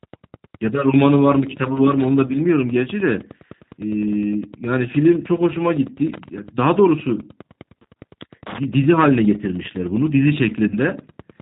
Ya da romanı var mı, kitabı var mı onu da bilmiyorum gerçi de. Ee, yani film çok hoşuma gitti. Ya Daha doğrusu di- dizi haline getirmişler bunu. Dizi şeklinde.